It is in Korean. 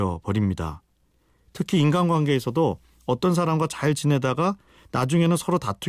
되어 버립니다. 특히 인간관계에서도 어떤 사람과 잘 지내다가 나중에는 서로 다투게